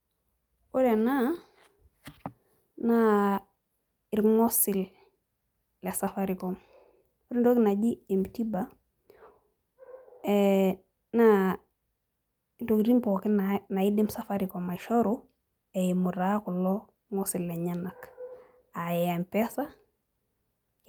Ore ena naa ilgosil le safaricom, ore entoki naji mt bank, naa ntokitin pookin naidim sirkali aing'or, naa intokitin taa Kuna irngosil lenyenal.aa empesa.aa